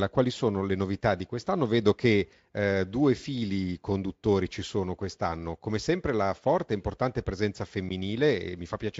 quali sono le novità di quest'anno? Vedo che eh, due fili conduttori ci sono quest'anno, come sempre la forte e importante presenza femminile e mi fa piacere